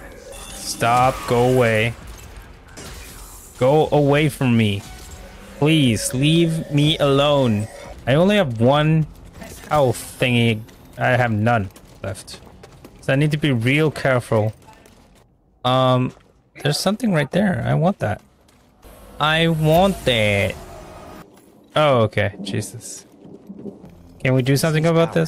it. Stop. Go away. Go away from me. Please leave me alone. I only have one health oh, thingy. I have none left. So I need to be real careful. Um, there's something right there. I want that. I want that. Oh, okay. Jesus. Can we do something about